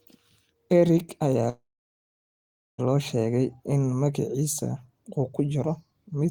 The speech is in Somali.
Eric ayaa loo sheegay in magaciisa uu ku jiro mid